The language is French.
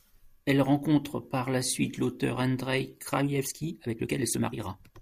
Elle rencontre par la suite l'auteur Andrzej Krajewski, avec lequel elle se mariera.